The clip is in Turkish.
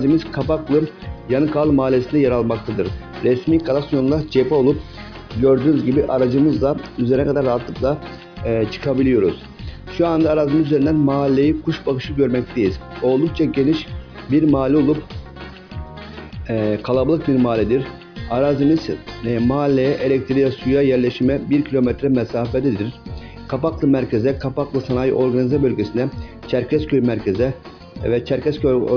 Arazimiz Kapaklı Yanıkal Mahallesi'nde yer almaktadır. Resmi kalasyonla cephe olup gördüğünüz gibi aracımızla üzerine kadar rahatlıkla e, çıkabiliyoruz. Şu anda arazimiz üzerinden mahalleyi kuş bakışı görmekteyiz. Oldukça geniş bir mahalle olup e, kalabalık bir mahalledir. Arazimiz e, mahalleye, elektriğe, suya yerleşime 1 kilometre mesafededir. Kapaklı merkeze, Kapaklı Sanayi Organize Bölgesi'ne, Çerkezköy merkeze ve Çerkezköy Organize